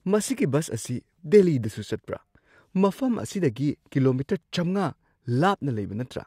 ꯃꯁꯤꯒꯤ ꯕꯁ ꯑꯁꯤ ꯗꯦꯜꯂꯤꯗꯁꯨ ꯆꯠꯄ꯭ꯔꯥ? ꯃꯐꯝ ꯑꯁꯤꯗꯒꯤ ꯀꯤꯂꯣꯃꯤꯇꯔ ꯵꯰꯰ ꯂꯥꯞꯅ ꯂꯩꯕ ꯅꯠꯇ꯭ꯔ?